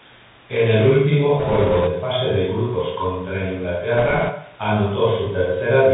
En el último juego de fase de grupos contra Inglaterra, anotó su tercera